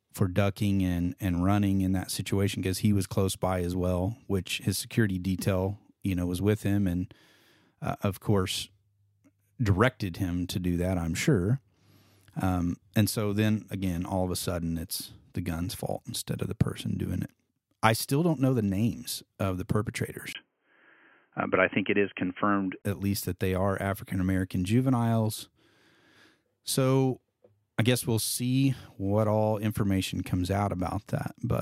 for ducking and and running in that situation because he was close by as well, which his security detail you know was with him and uh, of course directed him to do that. I'm sure. Um, and so then again, all of a sudden, it's the gun's fault instead of the person doing it. I still don't know the names of the perpetrators, uh, but I think it is confirmed at least that they are African American juveniles so I guess we'll see what all information comes out about that. But